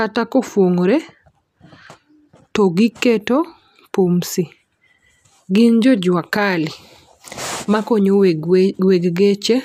kata kofuong'ore to giketo pumsi. Gin jo jua kali ma konyo weg we, weg geche,